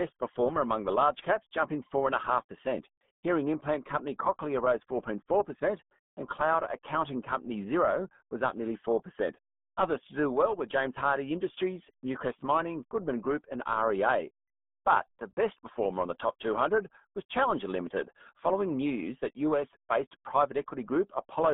best performer among the large caps, jumping 4.5%. Hearing implant company Cochlear rose 4.4%, and cloud accounting company Xero was up nearly 4%. Others to do well were James Hardie Industries, Newcrest Mining, Goodman Group, and REA. But the best performer on the top 200 was Challenger Limited, following news that US based private equity group Apollo